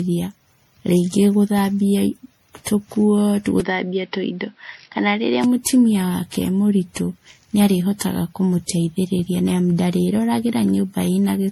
rĩngĩ gũthambia tũkuo, gũthambia tũindo. Kana rĩrĩa mũtumia wake e mũritũ, nĩarĩhotaga kũmũteithĩrĩria nĩamu ndarĩroragĩra nyũmba ĩna